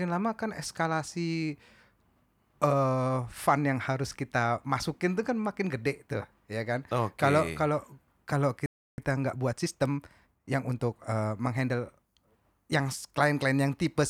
lama kan eskalasi uh, fun yang harus kita masukin tuh kan makin gede tuh, ya kan? Kalau okay. kalau kalau kita nggak buat sistem yang untuk uh, menghandle yang klien-klien yang tipe